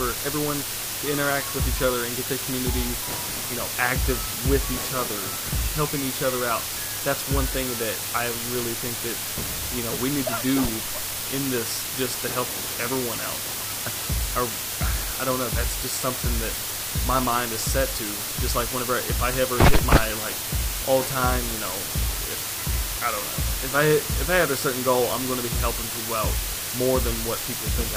for everyone to interact with each other and get the community, you know, active with each other, helping each other out. That's one thing that I really think that, you know, we need to do in this just to help everyone out. I, I, I don't know, that's just something that my mind is set to. Just like whenever, if I ever hit my like all-time, you know, if, I don't know. If I if I had a certain goal, I'm going to be helping people out more than what people think